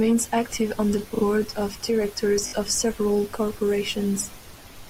remains active on the board of directors of several corporations.